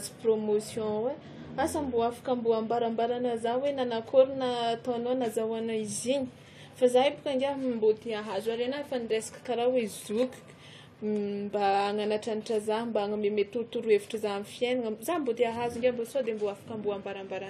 promotion ai, asa mbô afaka mbô ambarambaranà za hoe nanakôry nataonao nazahoana izy igny? Fa za e boka ngiahy mbô te hahazo ary anà efa noraisiko karaha hoe zokiko m- mba hananatranatra za mba hagnameme torotorohevitra za am'fiaignana za mbô te hahazo ngiahy mbô sao de mbô afaka mbô ambarambaranà